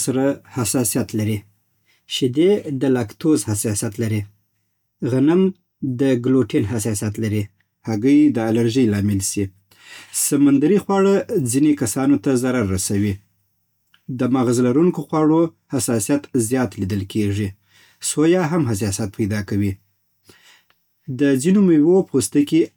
شیدې د لاکتوز حساسیت لري. غنم د ګلوټن حساسیت لري. هګۍ د الرژۍ لامل سي. سمندري خواړه ځینې کسانو ته ضرر رسوي. د مغز لرونکو خواړو حساسیت زیات لیدل کېږي. سویا هم حساسیت پیدا کوي. د ځینو میوو پوستکي